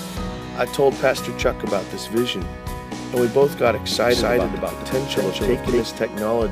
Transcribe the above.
I told Pastor Chuck about this vision, and we both got excited about the potential of taking this technology